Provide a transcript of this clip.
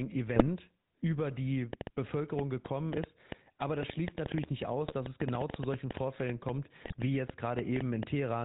über die Bevölkerung gekommen ist. Aber das schließt natürlich nicht aus, dass es genau zu solchen Vorfällen kommt, wie jetzt gerade eben in Teheran